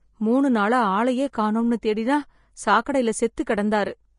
மூணு நாளா ஆளையே காணோம்னு தேடினா சாக்கடைல செத்து கிடந்தார்.